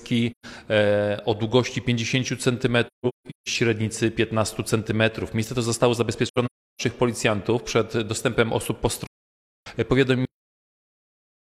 o długości 50 cm i średnicy 15 cm. Miejsce to zostało zabezpieczone przez naszych policjantów klientów przed dostępem osób postronnych. Powiadomiliśmy